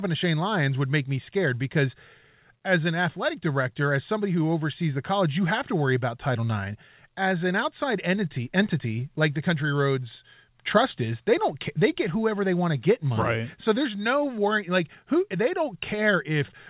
to Shane Lyons would make me scared because, as an athletic director, as somebody who oversees the college, you have to worry about Title IX. As an outside entity, entity like the Country Roads trust is they don't ca- they get whoever they want to get money right. so there's no worry like who they don't care if